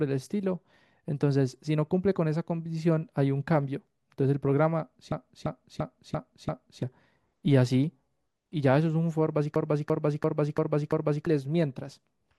el estilo. Entonces, si no cumple con esa condición, hay un cambio. Entonces, el programa, si Y así, y ya eso es un for básicamente. es mientras.